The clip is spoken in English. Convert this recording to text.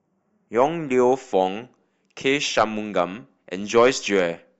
Yong Lew Foong K Shanmugam and Joyce Jue